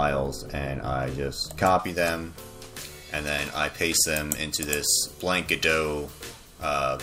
files and I just copy them, and then I paste them into this blank Godot uh,